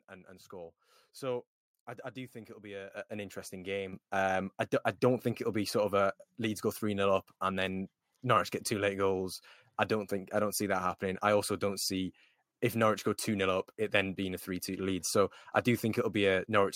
and and score. So I, I do think it'll be a, a, an interesting game. Um, I, do, I don't think it'll be sort of a Leeds go three 0 up and then Norwich get two late goals. I don't think I don't see that happening. I also don't see if Norwich go 2 0 up, it then being a 3 2 lead. So I do think it'll be a Norwich